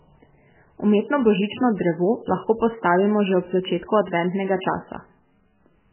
Umetno božično drevo lahko postavimo že ob začetku adventnega časa.